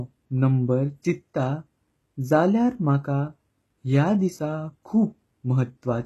number चिट्टा जाल्यार माका ह्या दिसा खूप महत्वाचें